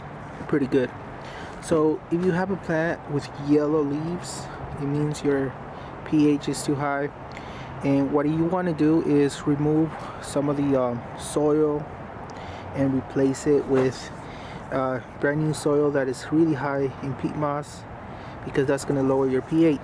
pretty good so if you have a plant with yellow leaves it means your pH is too high and what you want to do is remove some of the um, soil and replace it with uh, brand new soil that is really high in peat moss because that's going to lower your pH